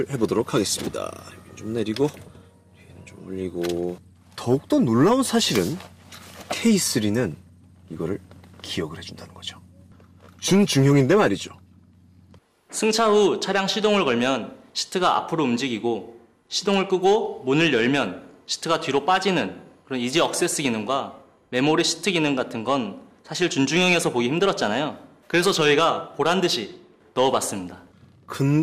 해보도록 하겠습니다. 좀 내리고, 뒤에는 좀 올리고. 더욱더 놀라운 사실은 K3는 이거를 기억을 해준다는 거죠. 준중형인데 말이죠. 승차 후 차량 시동을 걸면 시트가 앞으로 움직이고 시동을 끄고 문을 열면 시트가 뒤로 빠지는 그런 이지 억세스 기능과 메모리 시트 기능 같은 건 사실 준중형에서 보기 힘들었잖아요. 그래서 저희가 보란 듯이 넣어봤습니다. 근데